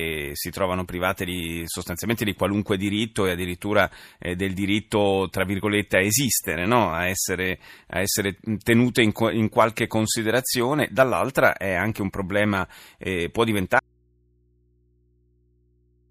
che si trovano private di, sostanzialmente di qualunque diritto e addirittura eh, del diritto, tra virgolette, a esistere, no? a, essere, a, essere, tenute in, in, qualche considerazione, dall'altra è anche un problema, eh, può diventare